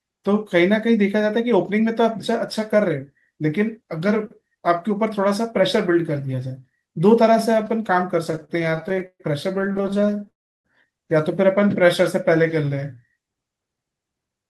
तो कहीं ना कहीं देखा जाता है कि ओपनिंग में तो आप अच्छा अच्छा कर रहे हो लेकिन अगर आपके ऊपर थोड़ा सा प्रेशर बिल्ड कर दिया जाए दो तरह से अपन काम कर सकते हैं या तो एक प्रेशर बिल्ड हो जाए या तो फिर अपन प्रेशर से पहले कर